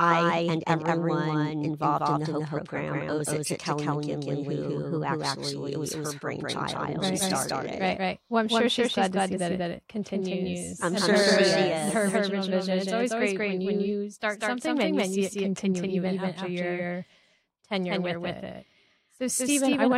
I and everyone involved in the HOPE program owes it to Kelly McGinley, who who actually it was her brainchild and right. she started it. Right. Well, I'm sure she's glad to see that it continues. I'm sure her, she is. Her original vision. It's always great when you start something and you see it continue even after your tenure with it. So, Stephen,